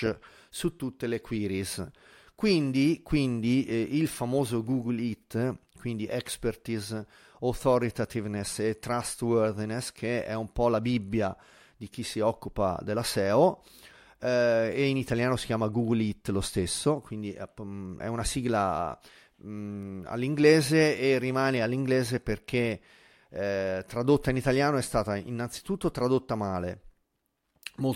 su tutte le queries. Quindi, quindi eh, il famoso Google It, quindi expertise authoritativeness e trustworthiness, che è un po' la Bibbia di chi si occupa della SEO. Eh, e in italiano si chiama Google It lo stesso, quindi eh, è una sigla mh, mm, all'inglese e rimane all'inglese perché eh, tradotta in italiano è stata innanzitutto tradotta male molto